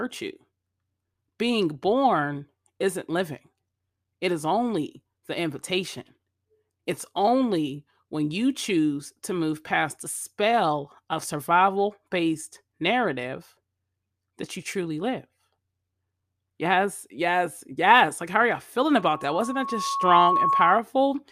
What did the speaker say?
virtue. Being born isn't living, it is only the invitation. It's only when you choose to move past the spell of survival based narrative that you truly live. Yes, yes, yes. Like, how are y'all feeling about that? Wasn't that just strong and powerful?